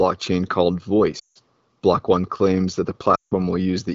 blockchain called Voice. Block One claims that the platform will use the